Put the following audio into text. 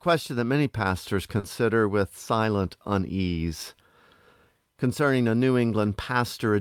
question that many pastors consider with silent unease. Concerning a New England pastor a